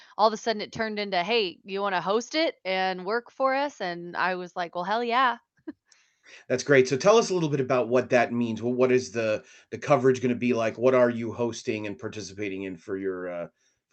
all of a sudden, it turned into, hey, you want to host it and work for us? And I was like, well, hell yeah. That's great. So tell us a little bit about what that means. Well, what is the the coverage going to be like? What are you hosting and participating in for your uh,